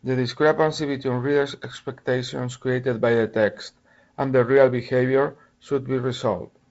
The discrepancy between reader’s expectations created by the text and the real behaviour should be resolved.